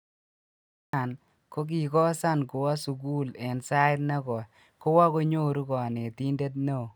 kokikosan kuwo sukul en sait nekoi kowo kunyoru konetinte neoo